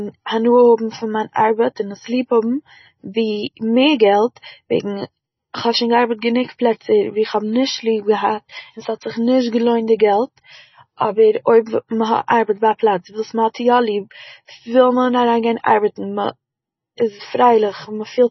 הנאה האבן פון מיין ארבעט און דאס ליב האבן, ווי מער געלט וועגן כ'האב שוין געארבעט אין גענוג פלעצער וואו איך האב נישט ליב געהאט און ס'האט זיך נישט געלוינט די געלט, אבער אויב מ'האט- מ'ארבעט ביי א פלאץ וואס מ'האט יא ליב וויל מען אריינגיין ארבעטן מ- איז פריילעך, מ'פילט